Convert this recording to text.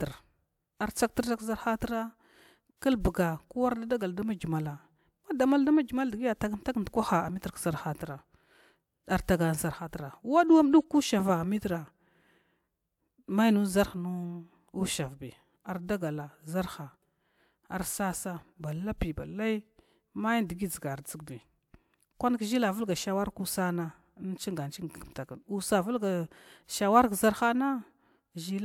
at tsagtrstag kʒar hatra klbga ko ardaga dama gima la madamal lama gimal dgi an dag ndukwah ammitr kʒa rhatr, atsaga ʒarhatr wa duwa dug ku shava mitr kʒhartra ar mai ushavbi ar dagalaʒarhe asas ba lapiya balai mai dgi dʒgar dʒgbi kwa kʒhil vulga shawar kusan unching ching kum hakar usa vulg shwir kʒarhana